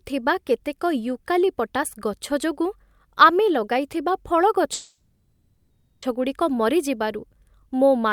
ଥିବା କେତେକ ୟୁକାଲିପ୍‌ଟାସ୍ ଗଛ ଯୋଗୁଁ, ଆମେ ଲଗାଇଥିବା ଫଳ ଗଛଗୁଡ଼ିକ ମରିଯିବାରୁ, ମୋ